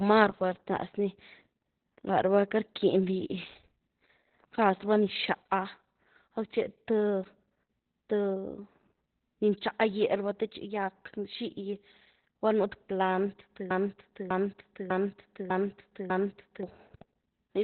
máru fuert rnaz ni láraba queity rquiny di gaz raba niz nxáh gaktxe thëby- thëby ni nxá gyéraba te txi gýack xí’h gy, gulá nú th plant th nii